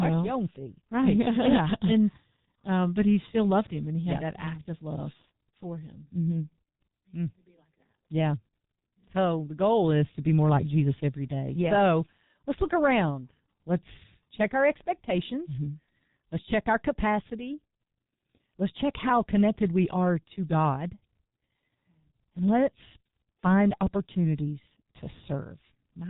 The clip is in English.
Wash know, your own feet, right? yeah, and um, but he still loved him, and he had yep. that act of love for him. Mm-hmm mm. to be like that. Yeah. So the goal is to be more like Jesus every day. Yes. So let's look around. Let's check our expectations. Mm-hmm. Let's check our capacity. Let's check how connected we are to God. And let's find opportunities to serve. My